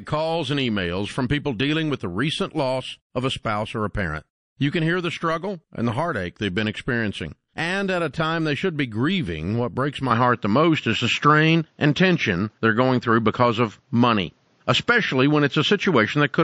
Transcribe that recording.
calls and emails from people dealing with the recent loss of a spouse or a parent. You can hear the struggle and the heartache they've been experiencing. And at a time they should be grieving, what breaks my heart the most is the strain and tension they're going through because of money, especially when it's a situation that could